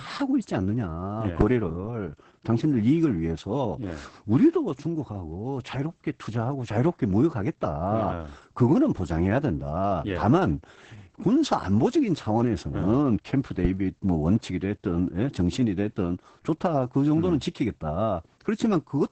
하고 있지 않느냐 예. 거래를 당신들 이익을 위해서 예. 우리도 중국하고 자유롭게 투자하고 자유롭게 무역하겠다 예. 그거는 보장해야 된다 예. 다만 군사 안보적인 차원에서는 네. 캠프 데이빗 뭐 원칙이 됐든 예? 정신이 됐든 좋다 그 정도는 음. 지키겠다. 그렇지만 그것도